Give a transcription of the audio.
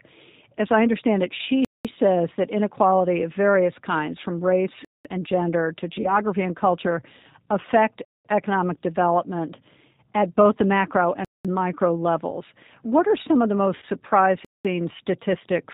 As I understand it, she says that inequality of various kinds, from race and gender to geography and culture, affect economic development at both the macro and micro levels. What are some of the most surprising statistics